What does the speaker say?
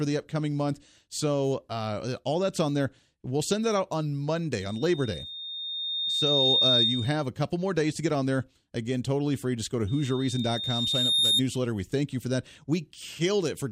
for the upcoming month. So uh, all that's on there. We'll send that out on Monday, on Labor Day. So uh, you have a couple more days to get on there. Again, totally free. Just go to HooserReason.com, sign up for that newsletter. We thank you for that. We killed it for